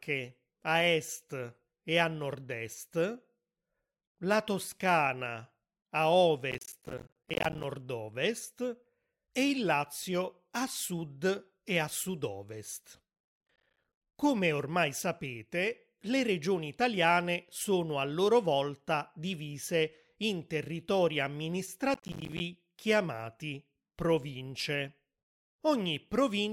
Marche a est e a nord-est, la Toscana a ovest e a nord-ovest e il Lazio a sud e a sud-ovest. Come ormai sapete, le regioni italiane sono a loro volta divise in territori amministrativi chiamati province. Ogni provincia